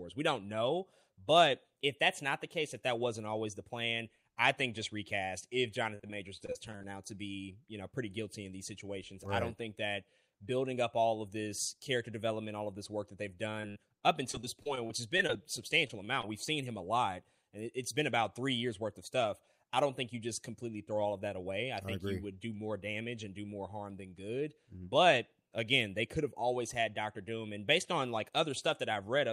We don't know. But if that's not the case, if that wasn't always the plan, I think just recast if Jonathan Majors does turn out to be, you know, pretty guilty in these situations. Right. I don't think that building up all of this character development, all of this work that they've done up until this point, which has been a substantial amount. We've seen him a lot, and it's been about three years worth of stuff. I don't think you just completely throw all of that away. I think I you would do more damage and do more harm than good. Mm-hmm. But again, they could have always had Doctor Doom. And based on like other stuff that I've read,